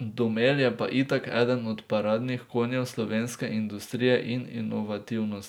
Domel je pa itak eden od paradnih konjev slovenske industrije in inovativnosti.